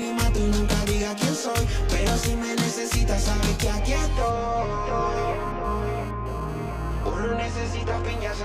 tú nunca diga quién soy Pero si me necesitas sabes que aquí estoy O lo necesitas pin ya